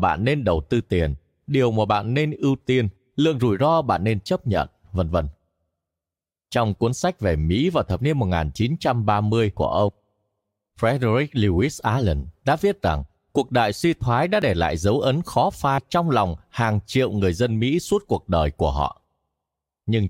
bạn nên đầu tư tiền điều mà bạn nên ưu tiên, lượng rủi ro bạn nên chấp nhận, vân vân. Trong cuốn sách về Mỹ vào thập niên 1930 của ông, Frederick Lewis Allen đã viết rằng cuộc đại suy thoái đã để lại dấu ấn khó phai trong lòng hàng triệu người dân Mỹ suốt cuộc đời của họ. Nhưng